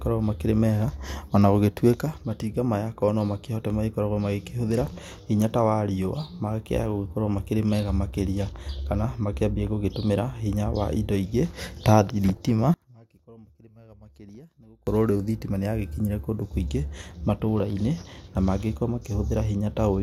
magĩkoragwo makĩrĩ mega ona gũgĩtuĩka matinga maya korwo no makĩhote makoragwo makĩhũthĩra hinya ta wariũa magĩkĩaa gũkorwo makĩrĩ mega makĩria. Kana makĩambie gũgĩtũmĩra hinya wa indo ingĩ ta thitima mangĩkorwo makĩrĩ mega makĩria nĩ gũkorwo rĩu thitima nĩ yagĩkinyire kũndũ kũingĩ matũra-inĩ. Na mangĩkorwo makĩhũthĩra hinya ta